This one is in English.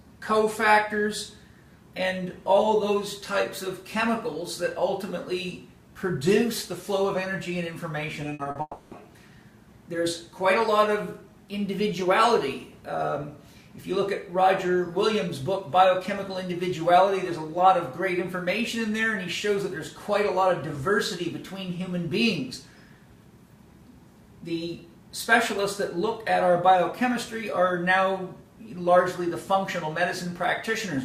cofactors, and all those types of chemicals that ultimately produce the flow of energy and information in our There's quite a lot of individuality. Um, if you look at Roger Williams' book, Biochemical Individuality, there's a lot of great information in there, and he shows that there's quite a lot of diversity between human beings. The specialists that look at our biochemistry are now largely the functional medicine practitioners.